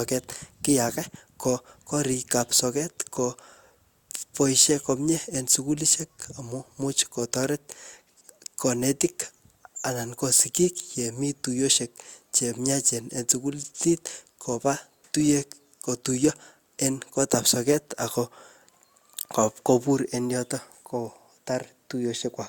soket. Kiy age, ko korik ap soket koboisie komyee en sukulishek amu much kotoret kanetik anan ko sigik yemii tuyoshek che myachen eng sukulit koba tuyek kotuyo en kotap soket ako ko-kobur en yotok kotar tuyoshek kwak